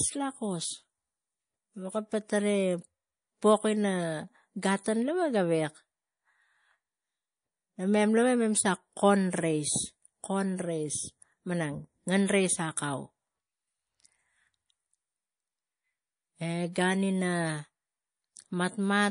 lakos gaveko po tarai pok ina gaten lava, ga pona gavek namem lava mem sa kuk kon reis, kon reis malang ngen reis akau. E gan ina matmat